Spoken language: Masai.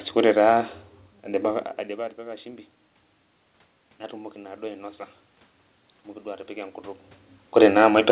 Asi kore taa aidipa atipika shimbi, natumoki naduo ainosa, natumoki duo atipika enkutuk. Kore naa amu